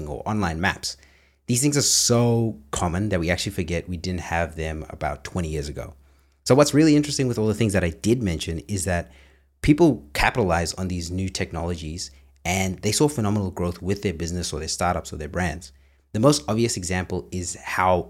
or online maps, these things are so common that we actually forget we didn't have them about 20 years ago. So, what's really interesting with all the things that I did mention is that people capitalize on these new technologies and they saw phenomenal growth with their business or their startups or their brands. The most obvious example is how